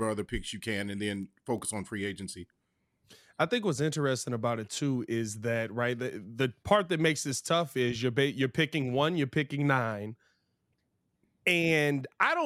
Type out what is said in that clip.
other picks you can, and then focus on free agency. I think what's interesting about it too is that right the, the part that makes this tough is you're ba- you're picking one, you're picking nine, and I don't